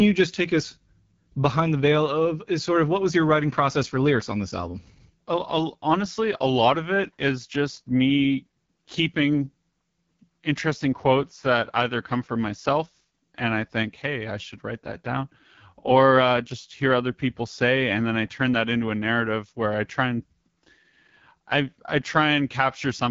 you just take us behind the veil of uh, sort of what was your writing process for lyrics on this album? Uh, honestly, a lot of it is just me keeping interesting quotes that either come from myself and I think, hey, I should write that down, or uh, just hear other people say, and then I turn that into a narrative where I try and I I try and capture